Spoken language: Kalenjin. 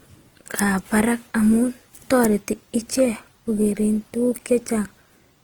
barak amun toreti ichek kokere tukuk chechang',